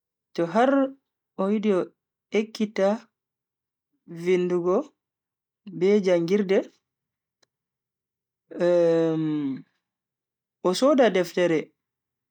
to har o yidi o ekkita vindugo be jangirde, o soda deftere